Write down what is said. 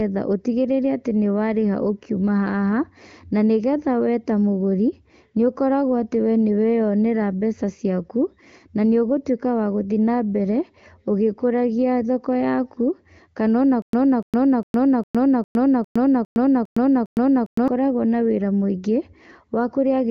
ũtigĩrĩre atĩ nĩwarĩha ũkiuma haha. Na nĩgetha we ta mũgũri nĩũkoragwo atĩ we nĩweonera mbeca ciaku, na nĩũgũtuĩka wagũthiĩ na mbere ũgĩkũragia thoko yaku, kana ona nĩakoragwo na wĩra mũingĩ wa kũrĩa